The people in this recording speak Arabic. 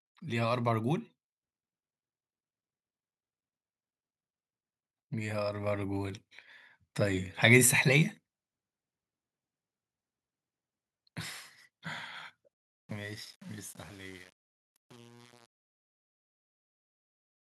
ليها اربع رجول ليها أربع رجول طيب الحاجة دي سحلية؟ ماشي مش سحلية هتكون طيب ماشي